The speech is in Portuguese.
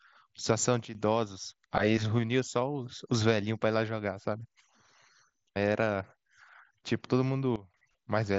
associação de idosos. Aí eles reuniam só os, os velhinhos pra ir lá jogar, sabe? Aí era, tipo, todo mundo mais velho